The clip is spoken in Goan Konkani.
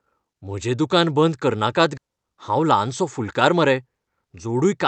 म्हजें दुकान बंद करनाकात हांव ल्हानसो फुलकार मरे, जोडूय